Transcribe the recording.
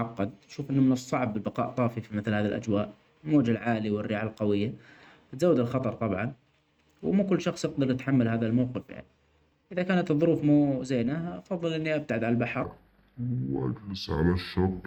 ، تشوف أنه من الصعب البقاء طافي مثل هذي الأجواء ،الموج العالي والرياح القوية تزود الخطر طبعا. ومو كل شخص يقدر يتحمل هدا الموقف يعني إذا كانت الظروف مو زينة أفضل إني أبتعد عن البحر وأجلس علي الشط